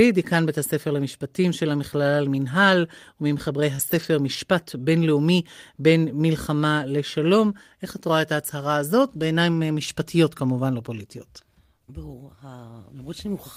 דיקן בית הספר למשפטים של המכללה למינהל, וממחברי הספר משפט בינלאומי בין מלחמה לשלום. איך את רואה את ההצהרה הזאת? בעיניים אה, משפטיות כמובן, לא פוליטיות. ברור, למרות שאני מוכרחה